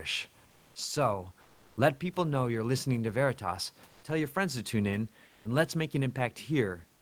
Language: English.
So, let people know you're listening to Veritas, tell your friends to tune in, and let's make an impact here